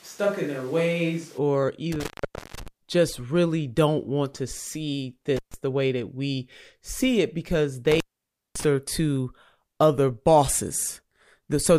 stuck in their ways or just really don't want to see this the way that we see it because they answer to other bosses. So